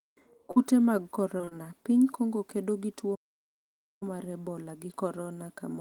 kute mag korona: piny Kongo kedo gi tuo mar ebola gi korona kamoro